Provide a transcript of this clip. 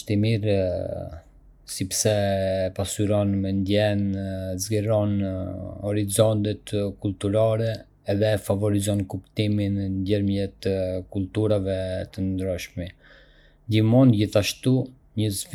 i mirë sepse pasuron mendjen, zgjeron horizontet kulturore edhe favorizon kuptimin ndërmjet kulturave të ndryshme. Ndihmon gjithashtu në